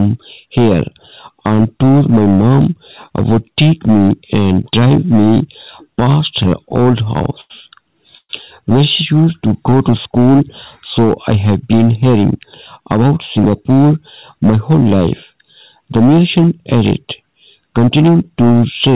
here on tour, my mom would take me and drive me past her old house where she used to go to school. So I have been hearing about Singapore my whole life. The musician added, continued to save